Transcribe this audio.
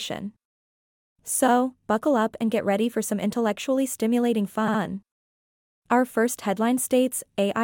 So, buckle up and get ready for some intellectually stimulating fun. Our first headline states AI